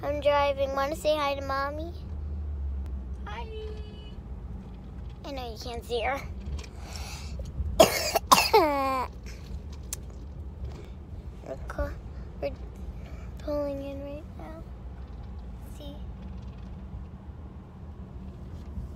I'm driving. Want to say hi to Mommy? Hi. I know you can't see her. we're, we're pulling in right now. See?